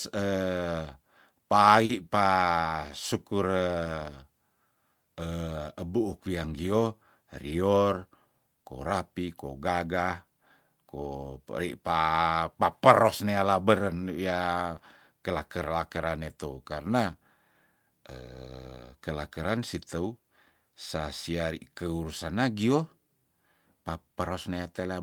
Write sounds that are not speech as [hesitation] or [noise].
[hesitation] pai pa sukure [hesitation] ebuuk wiang gioh rior korapih kogagah ko pei pa paperos nealah beren niya kelaker- lakerane tou karna [hesitation] kelakeran si teu sasiari keur sana gioh paperos nea tela